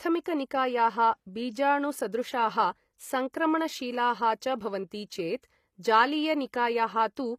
प्राथमिकनिकायाः बीजाणुसदृशाः सङ्क्रमणशीलाः च भवन्ति चेत्, जालीयनिकायाः तु